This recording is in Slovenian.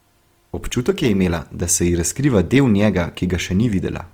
Občutek je imela, da se ji razkriva del njega, ki ga še ni videla.